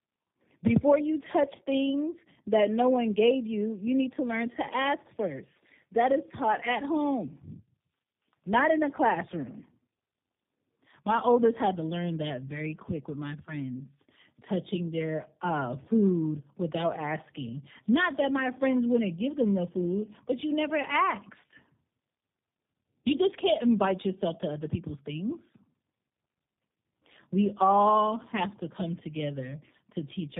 Before you touch things that no one gave you, you need to learn to ask first. That is taught at home, not in a classroom. My oldest had to learn that very quick with my friends, touching their uh, food without asking. Not that my friends wouldn't give them the food, but you never asked. You just can't invite yourself to other people's things. We all have to come together to teach